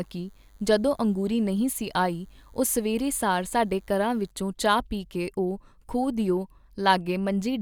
ਕੀ ਜਦੋਂ ਅੰਗੂਰੀ ਨਹੀਂ ਸੀ ਆਈ, ਉਹ ਸਵੇਰ ਸਾਰ ਸਾਡੇ ਘਰਾਂ ਵਿਚੋਂ ਚਾਹ ਪੀ ਕੇ ਉਹ ਖੂਹ ਦਿਓ ਲਾਗੇ ਮੰਜੀ